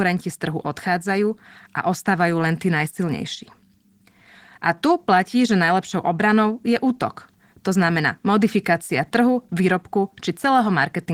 z trhu odchádzajú a ostávajú len tí najsilnejší. A tu platí, že najlepšou obranou je útok. To znamená modifikácia trhu, výrobku či celého marketingového